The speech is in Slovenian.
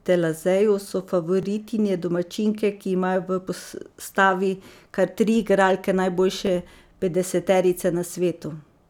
Telazeju so favoritinje domačinke, ki imajo v postavi kar tri igralke najboljše petdeseterice na svetu.